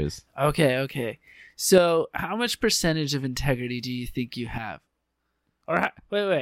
Okay, okay. So, how much percentage of integrity do you think you have? All right, wait, wait.